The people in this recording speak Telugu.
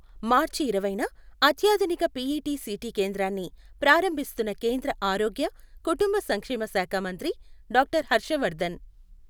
మార్చి ఇరవైన అత్యాధునిక పిఇటి సిటి కేంద్రాన్ని ప్రారంభిస్తున్న కేంద్ర ఆరోగ్య, కుటుంబ సంక్షేమ శాఖామంత్రి డాక్టర్ హర్షవర్ధన్.